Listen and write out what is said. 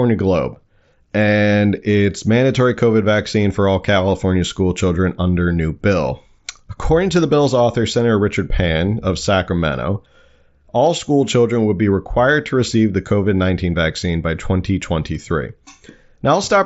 Globe, and it's mandatory COVID vaccine for all California school children under new bill. According to the bill's author, Senator Richard Pan of Sacramento, all school children would be required to receive the COVID 19 vaccine by 2023. Now, I'll stop